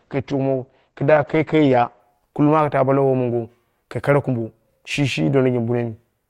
kai tukuno kɨdda kai kai ya kullum aka taa bo lau womongou kai kara kumbo shi shi donni ɣin bunne,